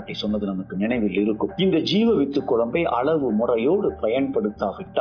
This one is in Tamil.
பிராட்டி சொன்னது நமக்கு நினைவில் இருக்கும் இந்த ஜீவ வித்து குழம்பை அளவு முறையோடு பயன்படுத்தாவிட்டால்